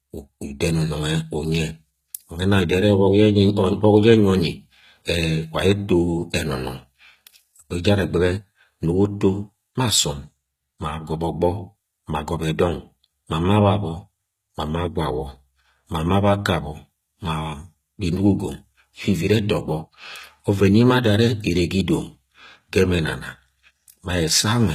uda enonong umye wang nwa ena edow ene obok ye enyi onyi e-e wa aye eto enonong egbege ejara egbege nugo utu ma asom ma agobo ogbe ma agobe dong ma-ma babo ma-ma gwawo ma-ma baka abo ma-a inuk ugom uciviri eto ogbo oven ye emo adoro are ere ga idom ge mo enana ma-esanwe